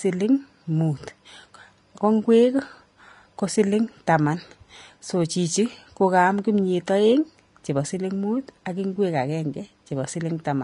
siling mut ko ngwek ko siling taman, so chichi ko kaam kimyet oeng chebo siling mut ak ingwek akenge chebo siling taman